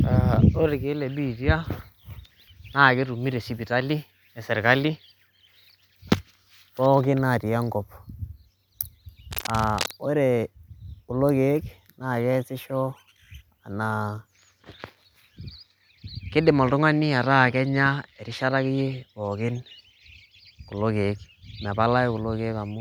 medicine of HIV/AIDS are found in the hospital in the whole country and this medicine are helping or someone can take them at anytime this medicine because you can't get heal of this disease